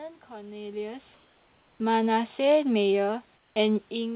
Cornelius Manasseh Meyer and Ying